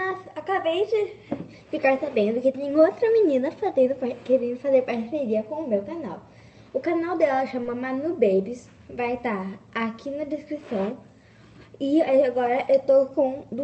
acabei de ficar sabendo que tem outra menina fazendo, querendo fazer parceria com o meu canal. O canal dela chama Manu Babies, vai estar tá aqui na descrição. E agora eu tô com duas